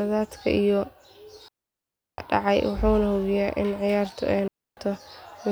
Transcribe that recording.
qaladaadka dhacay wuxuuna hubiyaa in ciyaarta ay noqoto mid